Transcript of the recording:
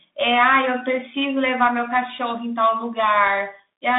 é, ah, eu preciso levar meu cachorro em tal lugar, é,